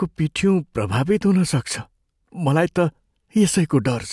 पिठ्युँ प्रभावित हुनसक्छ। मलाई त यसैको डर छ।